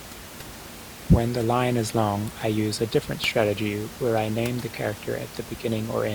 When the line is long, I use a different strategy where I name the character at the beginning or end.